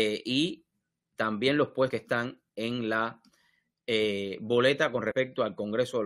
y también los puestos que están en la eh, boleta con respecto al Congreso de